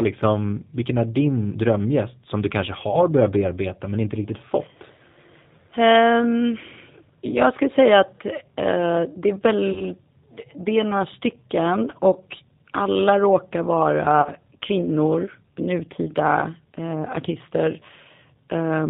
liksom, vilken är din drömgäst som du kanske har börjat bearbeta men inte riktigt fått? Um, jag skulle säga att uh, det är väl det är några stycken och alla råkar vara kvinnor nutida eh, artister. Um,